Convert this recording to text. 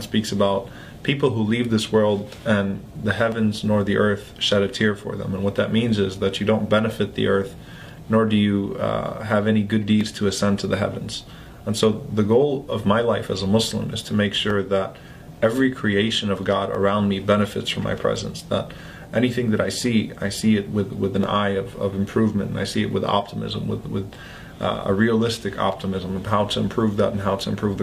speaks about people who leave this world and the heavens nor the earth shed a tear for them. And what that means is that you don't benefit the earth, nor do you uh, have any good deeds to ascend to the heavens. And so the goal of my life as a Muslim is to make sure that every creation of God around me benefits from my presence. That anything that I see, I see it with, with an eye of, of improvement, and I see it with optimism, with, with uh, a realistic optimism of how to improve that and how to improve the